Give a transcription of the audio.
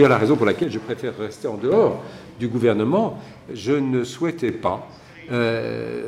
la raison pour laquelle je préfère rester en dehors du gouvernement. Je ne souhaitais pas euh,